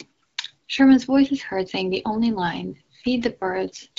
Sherman's voice is heard saying the only line: Feed the Birds,